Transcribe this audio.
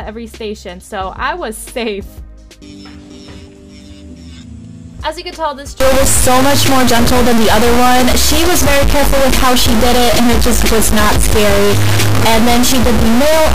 at every station, so I was safe. As you can tell, this drill was so much more gentle than the other one. She was very careful with how she did it and it just was not scary. And then she did the nail